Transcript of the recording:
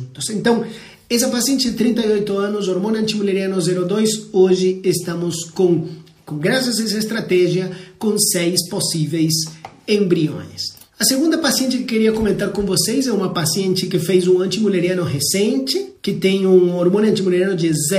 juntos. Então, essa paciente de 38 anos, hormônio antimuleriano 02, hoje estamos com, com graças a essa estratégia, com seis possíveis embriões. A segunda paciente que queria comentar com vocês é uma paciente que fez um antimuleriano recente, que tem um hormônio antimuleriano de